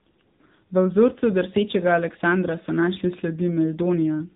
V vzorcu drsečega Aleksandra so našli sledi meldonija!